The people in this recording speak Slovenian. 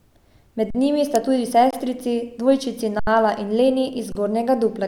Med njimi sta tudi sestrici, dvojčici Nala in Leni iz Zgornjega